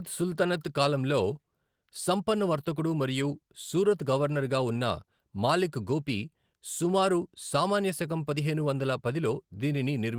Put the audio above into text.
సుల్తనత్ కాలంలో సంపన్న వర్తకుడు మరియు సూరత్ గవర్నర్గా ఉన్న మాలిక్ గోపి సుమారు సామాన్య శకం పదిహేను వందల పదిలో దీనిని